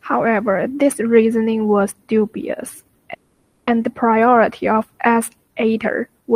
However, this reasoning was dubious and the priority of "S. ater"